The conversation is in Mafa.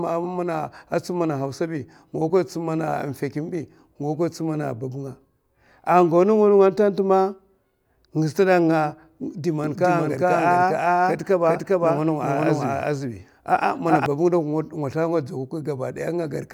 gakoy tsum mana a hausa ɓi nga ga kon tsum mana fèkim ɓi nga gokona tsum mana babbnga ko man a goè nawa nawa